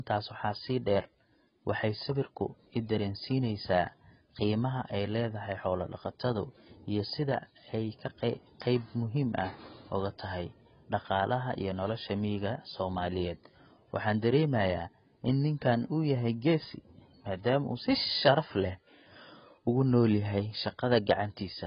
Intaas waxaa dheer, waxay sawirku i dareensineysaa qiimaha ay leedahay xoolo-dhaqatadu iyo sida ay qeyb muhiim ah uga tahay dhaqaalaha iyo nolosha miyiga Soomaaliyeed. Waxaan dareemayaa in ninkan uu yahay geesi, maadaama uu si sharaf leh ugu nool yahay shaqada gacantiisa,